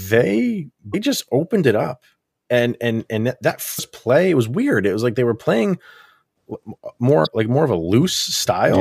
they just opened it up, and and and that forced just play. It was weird. It was like they were playing uh, more like more of a loose style,